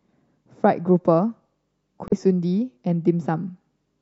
Fried Grouper Kuih Suji and Dim Sum